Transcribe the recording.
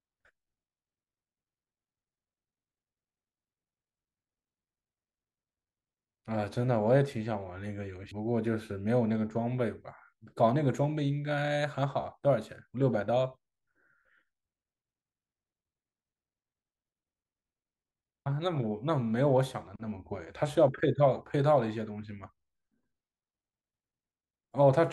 啊，真的，我也挺想玩那个游戏不过就是没有那个装备吧。搞那个装备应该还好，多少钱？六百刀啊？那我那没有我想的那么贵，它是要配套配套的一些东西吗？哦，它只